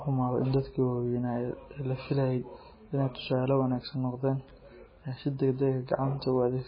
xumaado in dadkii waaweynaa ee la filayay inay tusaale wanaag noqdaan ay si degdeg ah gacanta u